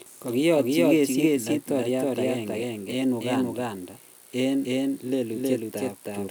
Kogeyotyi kesit laitoriat agenge en uganda en lelutietap